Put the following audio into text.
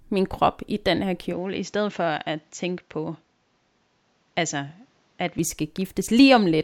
min krop i den her kjole, i stedet for at tænke på, altså, at vi skal giftes lige om lidt.